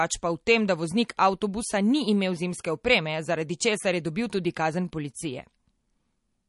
pač pa v tem, da voznik avtobusa ni imel zimske opreme, zaradi česar je dobil tudi kazen policije.